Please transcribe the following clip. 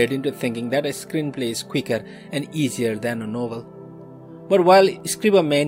into thinking that a screenplay is quicker and easier than a novel. But while scribomaniacs